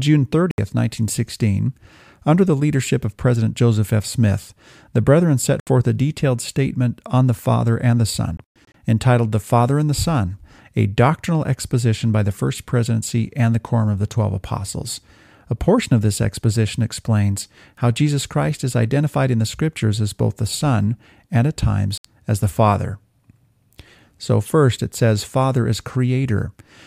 June 30th, 1916, under the leadership of President Joseph F. Smith, the Brethren set forth a detailed statement on the Father and the Son, entitled The Father and the Son a doctrinal exposition by the First Presidency and the Quorum of the Twelve Apostles. A portion of this exposition explains how Jesus Christ is identified in the Scriptures as both the Son and at times as the Father. So, first, it says Father as Creator.